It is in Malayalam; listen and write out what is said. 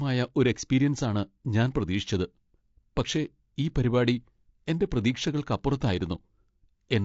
ഒരു എക്സ്പീരിയൻസാണ് ഞാൻ പ്രതീക്ഷിച്ചത്, പക്ഷേ ഈ പരിപാടി എന്റെ പ്രതീക്ഷകൾക്കപ്പുറത്തായിരുന്നു,